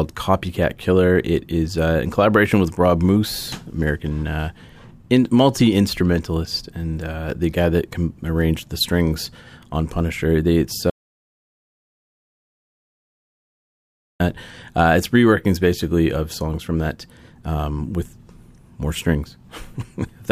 called Copycat Killer. It is uh, in collaboration with Rob Moose, American uh, in- multi instrumentalist, and uh, the guy that com- arranged the strings on Punisher. They, it's uh, that. Uh, it's reworkings basically of songs from that um, with more strings, if